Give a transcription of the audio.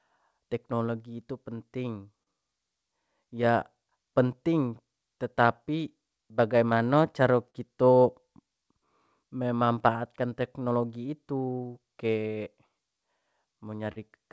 teknologi itu penting ya penting tetapi bagaimana cara kita memanfaatkan teknologi itu kek mau nyari